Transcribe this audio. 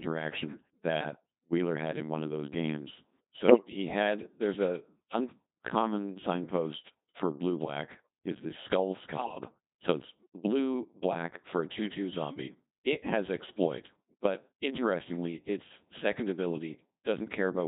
interaction that Wheeler had in one of those games. So he had there's a uncommon signpost for blue black is the skull skaab. So it's blue black for a 2 2 zombie. It has exploit, but interestingly, its second ability doesn't care about